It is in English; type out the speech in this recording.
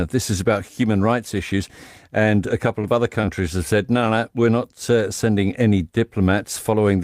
This is about human rights issues, and a couple of other countries have said, no, no, we're not uh, sending any diplomats following